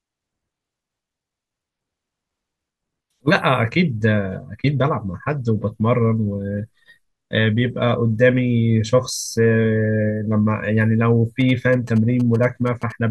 لا اكيد آه، اكيد بلعب مع حد وبتمرن آه، بيبقى قدامي شخص آه، لما يعني لو في فاهم تمرين ملاكمة فاحنا